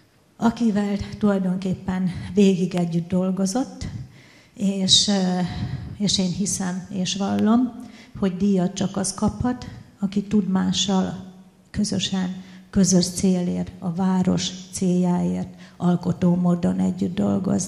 akivel tulajdonképpen végig együtt dolgozott, és, és én hiszem és vallom, hogy díjat csak az kaphat, aki tud mással közösen, közös célért, a város céljáért alkotó módon együtt dolgozni.